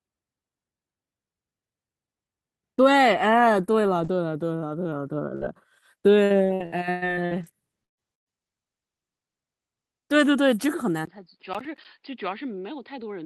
对，哎，对了，对了，对了，对了，对了，对了对，哎。对对对，这个很难猜，主要是就主要是没有太多人能够